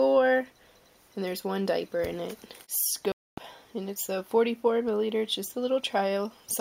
4 and there's one diaper in it. Scope and it's a 44 milliliter, it's just a little trial